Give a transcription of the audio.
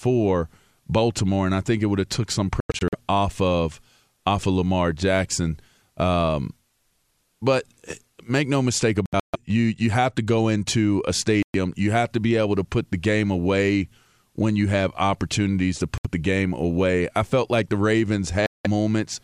for Baltimore, and I think it would have took some pressure off of off of Lamar Jackson. Um, but eh, make no mistake about it, you you have to go into a stadium, you have to be able to put the game away when you have opportunities to put the game away. I felt like the Ravens had moments